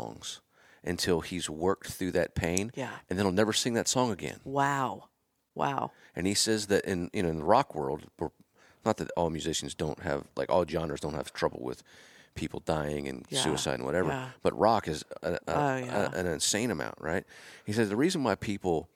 songs until he's worked through that pain. Yeah. And then he'll never sing that song again. Wow. Wow. And he says that in you know in the rock world, not that all musicians don't have like all genres don't have trouble with people dying and yeah. suicide and whatever, yeah. but rock is a, a, oh, yeah. a, an insane amount, right? He says the reason why people